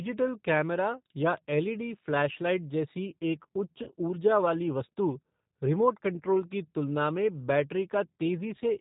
digital camera या LED flashlight जैसी एक उच्च ऊर्जा वाली वस्तु रिमोट कंट्रोल की तुलना में बैटरी का तेज़ी से